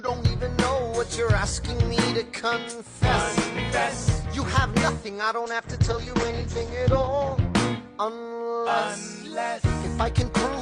don't even know what you're asking me to confess. confess. You have nothing, I don't have to tell you anything at all. Unless, Unless. if I can prove